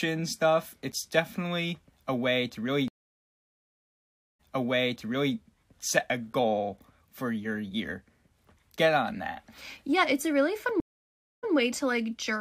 stuff. It's definitely a way to really set a goal for your year. Get on that. Yeah, it's a really fun way to like